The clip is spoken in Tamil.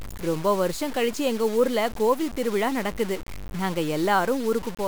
ரொம்ப வருஷம் கழிச்சு எங்க ஊர்ல கோவில் திருவிழா நடக்குது நாங்க எல்லாரும் ஊருக்கு